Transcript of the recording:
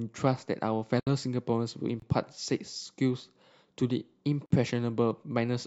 trust that our fellow Singaporeans will impart said skills to the impressionable minors